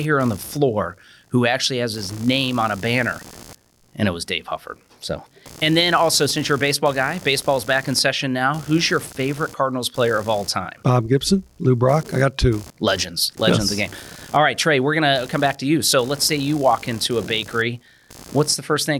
here on the floor who actually has his name on a banner. And it was Dave Hufford. So, and then also, since you're a baseball guy, baseball's back in session now. Who's your favorite Cardinals player of all time? Bob Gibson, Lou Brock. I got two. Legends, legends yes. of the game. All right, Trey, we're going to come back to you. So, let's say you walk into a mm. bakery. What's the first thing